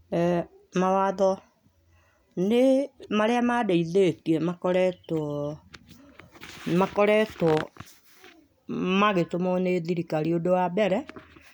Mawatho nĩ marĩa mandeĩthĩtie makoretwo makoretwo magĩtũmũo nĩ thirikari ũndũ wa mbere